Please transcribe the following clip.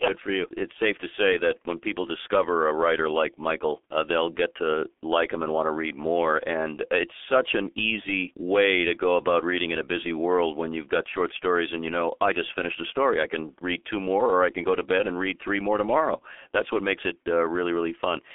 yeah. Good for you. It's safe to say that when people discover a writer like Michael, uh, they'll get to like him and want to read more. And it's such an easy way to go about reading in a busy world when you've got short stories and you know, I just finished a story. I can read two more, or I can go to bed and read three more tomorrow. That's what makes it uh, really, really fun.